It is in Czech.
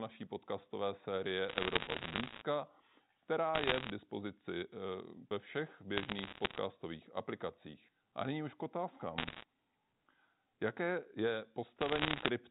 naší podcastové série Evropa zblízka, která je v dispozici eh, ve všech běžných podcastových aplikacích. A nyní už k otázkám. Jaké je postavení